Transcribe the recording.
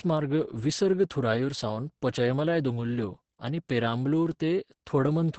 मार्ग विसर्ग थुरायूर सावन पचैमलाय दोंगुल्ल्यो, आनी पेरांबलूर ते थोंडमंथुराय